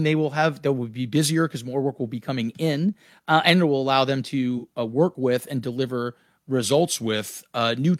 they will have they will be busier because more work will be coming in, uh, and it will allow them to uh, work with and deliver results with uh, new